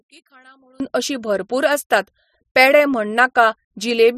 सुकी खाणां म्हणून अशीं भरपूर आसतात, पेडे म्हणनाका, जिलेबी.